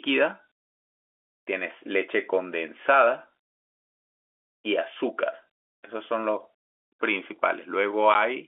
líquida, tienes leche condensada y azúcar. Esos son los principales. Luego hay